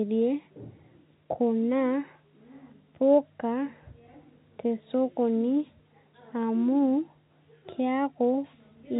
kuna puka te sokoni amuu keeku